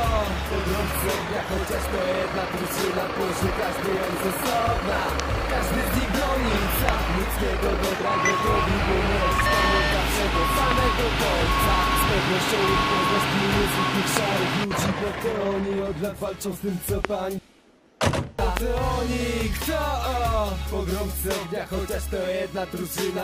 Podrąbcy no chociaż to jedna drużyna Tworzy każdy ją osobna Każdy z nich co? Ludzkiego dobra gotowi wynieść Noszą ich poza niezwykłych szarych ludzi Bo to oni od lat walczą z tym co pani to oni, kto o? Pogromcy ognia, chociaż to jedna drużyna